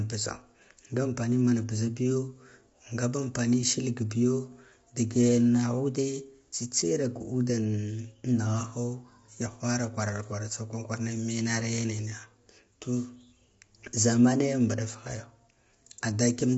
bbuza nga anpani man buzaghgo ngaba anpa ni shilg bigo digen naghude tsitsa ira ka ude an nighaho ya whara menare ina niha to zamane mbuɗfeya da kiyam